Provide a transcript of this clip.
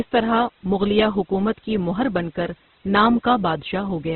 اس طرح مغلیہ حکومت کی مہر بن کر نام کا بادشاہ ہو گیا